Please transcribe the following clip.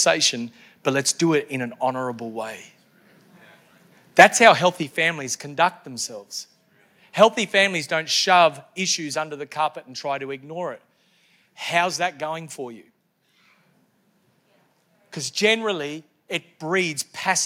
conversation, but let's do it in an honorable way. That's how healthy families conduct themselves. Healthy families don't shove issues under the carpet and try to ignore it. How's that going for you? Because generally, it breeds passive